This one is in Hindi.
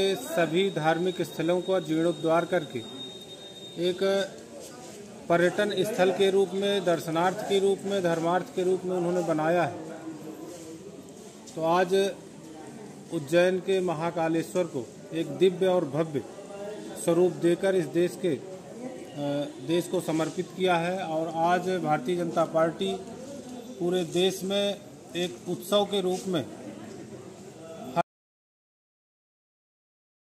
सभी धार्मिक स्थलों को जीर्णोद्वार करके एक पर्यटन स्थल के रूप में दर्शनार्थ के रूप में धर्मार्थ के रूप में उन्होंने बनाया है तो आज उज्जैन के महाकालेश्वर को एक दिव्य और भव्य स्वरूप देकर इस देश के देश को समर्पित किया है और आज भारतीय जनता पार्टी पूरे देश में एक उत्सव के रूप में हर